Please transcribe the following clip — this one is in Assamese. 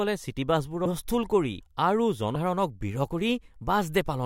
চিটী বাছবোৰত হুলস্থূল কৰি আৰু জনসাধাৰণক বিৰক্ত কৰি বাছ ডে' পালন